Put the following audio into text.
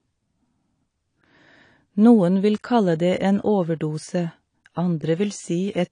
Noen vil kalle det en overdose, andre vil si